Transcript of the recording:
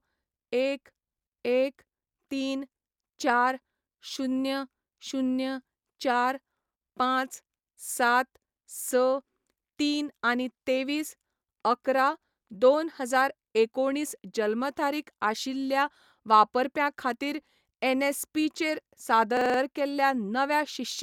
एक, एक, तीन, चार, शुन्य, शुन्य, चार, पांच, सात, स, तीन आनी तेवीस, अकरा, दोन हजार एकोणीस जल्म तारीखआशिल्ल्या वापरप्यां खातीर एनएसपी चेर सादर केल्ल्या नव्या